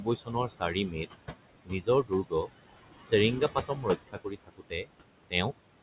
চনৰ ৪ মে'ত নিজৰ দুৰ্গ চেৰিঙ্গাপাটম ৰক্ষা কৰি থাকোঁতে তেওঁক